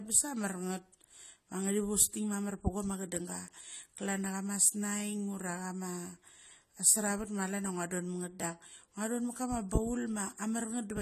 ngebes ia amar ngat, da nga tha vesding mamar pe guama chadenga, klan chia ama snaien ura kama a sravet ma klan chia ngua don ma ngat dak ngua don mat kama baul ma amar ngat diva